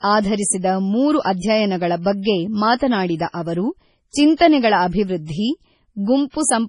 ಆಧರಿಸಿದ ಮೂರು ಅಧ್ಯಯನಗಳ ಬಗ್ಗೆ ಮಾತನಾಡಿದ ಅವರು, ಚಿಂತನೆಗಳ ಅಭಿವೃದ್ಧಿ, ಗುಂಪು